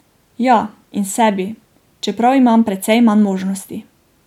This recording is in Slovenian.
Ja, in sebi, čeprav imam precej manj možnosti.